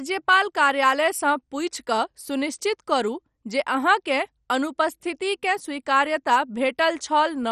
राज्यपाल कार्यालयसँ पूछिकऽ, सुनिश्चित करू, जे अहाँकेँ, अनुपस्थितिकेँ स्वीकार्यता भेटल छल